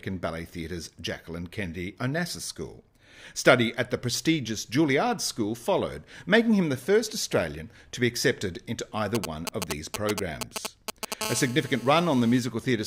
Ballet Theatre's Jacqueline Kennedy Onassis School. Study at the prestigious Juilliard School followed, making him the first Australian to be accepted into either one of these programs. A significant run on the musical theatre